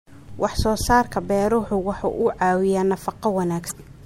Wax soo saarka beeruhu waxa uu caawiyaa nafaqo wanaagsan.